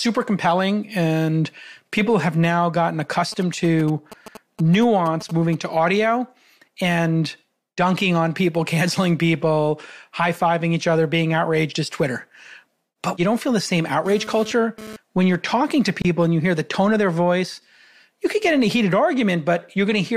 super compelling, and people have now gotten accustomed to nuance moving to audio and dunking on people, canceling people, high fiving each other, being outraged is Twitter. But you don't feel the same outrage culture when you're talking to people and you hear the tone of their voice, you could get in a heated argument, but you're going to hear